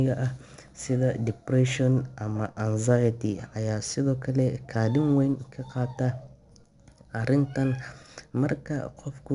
ah sida depression ama anxiety ayaa sidoo kale kaalin weyn ka qaata arrintan. Marka qofku